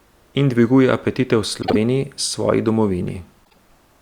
In dviguje apetite v Sloveniji, svoji domovini ...